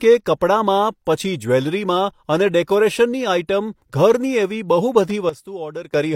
કે કપડામાં પછી જવેલરીમાં અને ડૅકોરેશનની આઈટમ ઘરની એવી બહુ બઘી વસ્તુ ઑર્ડર કરી